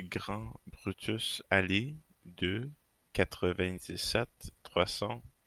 grand Brutus Allée deux, quatre-vingt-dix-sept, trois cents,